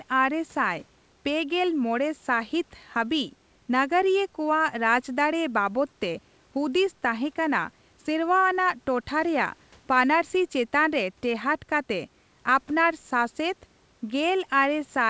ᱟᱨᱮ ᱥᱟᱭ ᱯᱮᱜᱮᱞ ᱢᱚᱲᱮ ᱥᱟᱹᱦᱤᱛ ᱦᱟᱹᱵᱤᱡ ᱱᱟᱜᱟᱨᱤᱭᱟᱹ ᱠᱚᱣᱟᱜ ᱨᱟᱡᱽᱫᱟᱲᱮ ᱵᱟᱵᱚᱛᱼᱛᱮ ᱦᱩᱫᱤᱥ ᱛᱟᱦᱮᱸ ᱠᱟᱱᱟ ᱥᱮᱨᱣᱟᱣᱟ ᱟᱱᱟᱜ ᱴᱚᱴᱷᱟ ᱨᱮᱭᱟᱜ ᱯᱟᱹᱱᱟᱨᱥᱤ ᱪᱮᱛᱟᱱ ᱨᱮ ᱴᱮᱦᱟᱴ ᱠᱟᱛᱮ 'ᱟᱯᱱᱟᱨᱼᱥᱟᱥᱮᱛ' ᱾ ᱜᱮᱞ ᱟᱨᱮ ᱥᱟᱭ